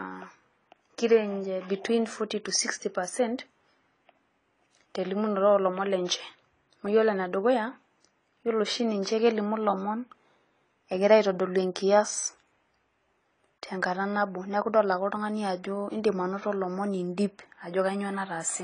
kireng' between Forty to sixty percent telimunoto oolomon lenche. Amu yielo ene dukuya, ore oshi ninche kelimu ilomon egirae aatodolu engiyas teng'ata nabo, neeku idol ake oltung'ani ajo iidim anoto olomoni indip ajo kanyio nataase.